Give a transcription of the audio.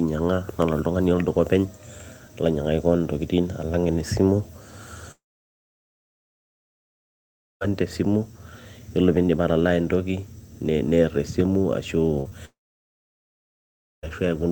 enkinyiang'a nalo oltung'ani olduka openy nelo ainyiang'aki koon intokitin alang enesimu oltung'ani tesimu yiolo piindip atalaa entoki nerr esimu ashu ashu eeku